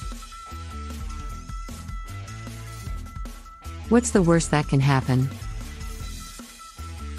What's the worst that can happen?